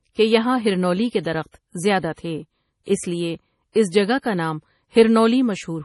کہ یہاں ہرنولی کے درخت زیادہ تھے اس لیے اس جگہ کا نام ہرنولی مشہور